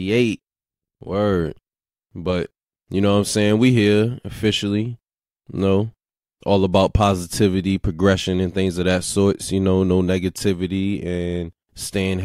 38. Word. But, you know what I'm saying? We here officially. You no. Know, all about positivity, progression, and things of that sorts. You know, no negativity and staying